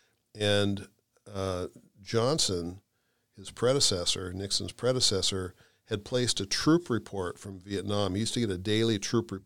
And uh, Johnson, his predecessor, Nixon's predecessor, had placed a troop report from Vietnam. He used to get a daily troop